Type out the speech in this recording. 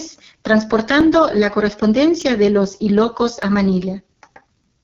transportando la correspondencia de los Ilocos a Manila.